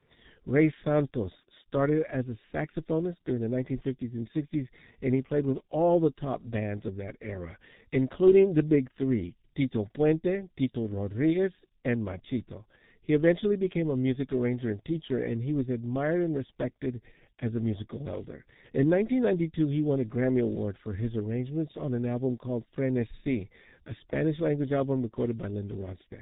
Ray Santos started as a saxophonist during the 1950s and 60s, and he played with all the top bands of that era, including the big three Tito Puente, Tito Rodriguez, and Machito. He eventually became a music arranger and teacher, and he was admired and respected as a musical elder. In 1992, he won a Grammy Award for his arrangements on an album called Frenesí, a Spanish language album recorded by Linda Ronstadt.